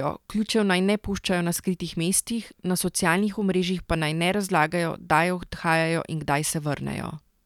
ključev naj ne puščajo na skritih mestih, na socialnih omrežjih pa naj ne razlagajo, kdaj odhajajo in kdaj se vrnejo.